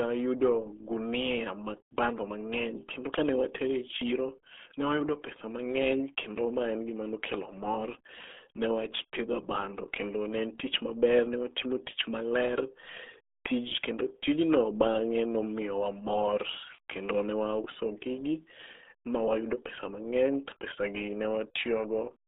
ayudo gunia mar bando mang'eny kendo kane watere chiro ne wayudo pesa mang'eny kendo ma en gima ne okelo mor ne wach pidho bando kendo ne e tich maber. Newatimo tich maler. Tij kendo tijno bang'e nomiyowa mor. Kendo newa uso gigi ma wayudo pesa mang'eny. To pesa gi newatiyogo